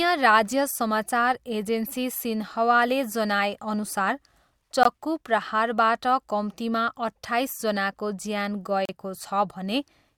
राज्य समाचार एजेन्सी सिन्ह्वाले जनाएअनुसार, चक्कु प्रहारबाट कम्तीमा अट्ठाइसजनाको ज्यान गएको छ भने